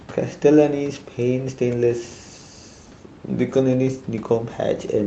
Castellani's Paint Stainless Nicotinell Nicotine Patch